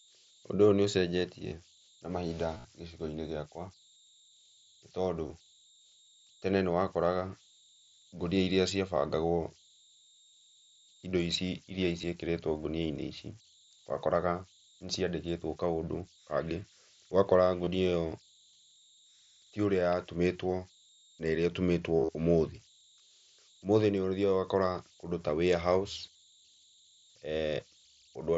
Ũndũ ũyũ nĩ ũcenjetie mahinda gĩcigo-inĩ gĩakwa, tondũ tene nĩ wakoraga ngũnia irĩa ciabangagwo indo ici irio iria ciĩkĩrĩtwo ngũni-inĩ ici wakoraga ciandĩkĩtwo kaũndũ kangĩ, ũgakora ngũnia ĩyo ti ũrĩa ya yatumĩtwo na ĩrĩa ĩtumĩtwo ũmũthĩ. Ũmũthĩ nĩ ũthiaga ũgakora kũndũ ta warehouse, kũndũ